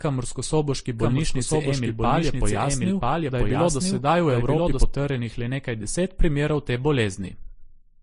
murskosoboški bolnišnici Emil Pal je pojasnil, da je bilo do sedaj v Evropi potrjenih le nekaj deset primerov te bolezni.